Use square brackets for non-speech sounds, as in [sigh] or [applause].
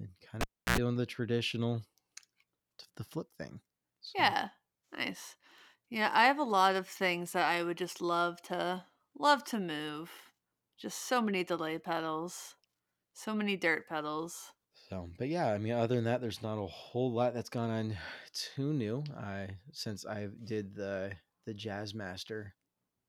and kind doing the traditional the flip thing. So. Yeah. Nice. Yeah, I have a lot of things that I would just love to love to move. Just so many delay pedals. So many dirt pedals. So, but yeah, I mean, other than that, there's not a whole lot that's gone on [sighs] too new. I since I did the the Jazz Master